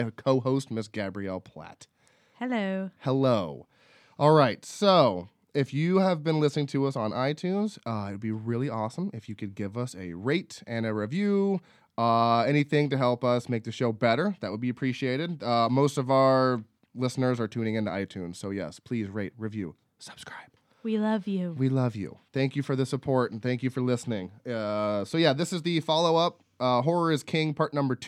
co host, Miss Gabrielle Platt. Hello. Hello. All right, so if you have been listening to us on iTunes, uh, it'd be really awesome if you could give us a rate and a review. Uh, anything to help us make the show better, that would be appreciated. Uh, most of our listeners are tuning into iTunes, so yes, please rate, review, subscribe. We love you. We love you. Thank you for the support and thank you for listening. Uh, so, yeah, this is the follow up uh, Horror is King, part number